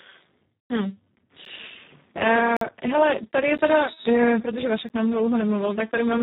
Hmm. Uh, hele, tady je teda, uh, protože Vašek nám dlouho nemluvil, tak tady máme